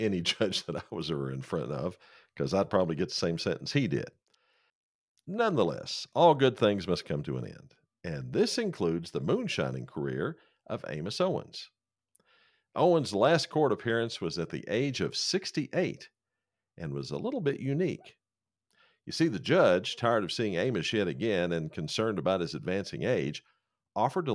any judge that I was ever in front of because I'd probably get the same sentence he did. Nonetheless, all good things must come to an end. And this includes the moonshining career of Amos Owens. Owens' last court appearance was at the age of 68 and was a little bit unique. You see, the judge, tired of seeing Amos yet again and concerned about his advancing age, offered to